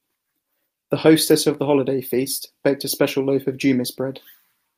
The hostess of the holiday feast baked a special loaf of Jumis bread.